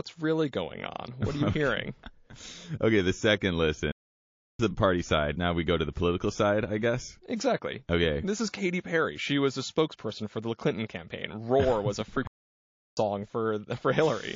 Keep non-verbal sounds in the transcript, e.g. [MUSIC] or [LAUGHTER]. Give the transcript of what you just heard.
What's really going on? What are you [LAUGHS] hearing? okay, the second listen. the party side. Now we go to the political side, I guess. Exactly. Okay. This is Katy Perry. She was a spokesperson for the Clinton campaign. Roar was a frequent song for for Hillary.